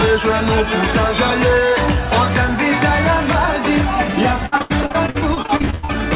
rejoins-nous pour t'enjailler.